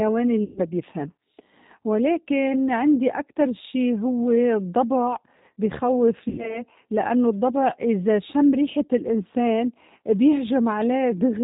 يلّي ما بيفهم. ولكن عندي أكتر شي هوّ الضّبع بيخوّفني لإنّو الضّبع إذا شم ريحة الإنسان بيهجُم عليه دِغري